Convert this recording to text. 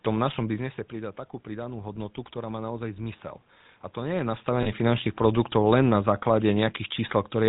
tom našom biznise pridať takú pridanú hodnotu, ktorá má naozaj zmysel. A to nie je nastavenie finančných produktov len na základe nejakých čísel, ktoré